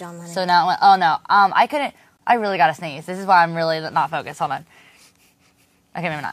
John Lennon. So now, went, oh no, um, I couldn't. I really gotta sneeze. This is why I'm really not focused. Hold on. Okay, maybe not.